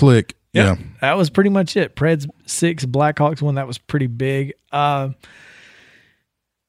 Click. Yep, yeah, that was pretty much it. Preds six, Blackhawks one. That was pretty big. Uh,